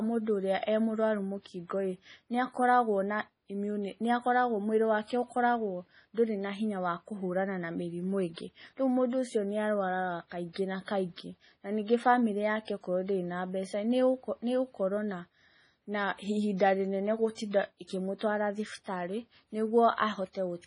mũndũ ũrĩa e mũrũaru mũkingo nĩ akoragwo, mwĩrĩ wake nĩ ũkoragwo ndũrĩ na hinya wa kũhũrana na mĩrimũ ĩngĩ, rĩu mũndũ ũcio nĩ arũaraga kaingĩ na kainígĩ, na ningĩ bamĩrĩ yake okorwo ndĩrĩ na mbeca nĩ ĩgũkorwo na ihinda rĩnene gũtinda ikĩmũtwara thibitarĩ nĩ guo ahote